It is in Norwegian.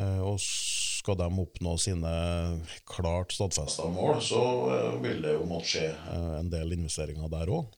Og skal de oppnå sine klart stadfesta mål, så vil det jo måtte skje en del investeringer der òg.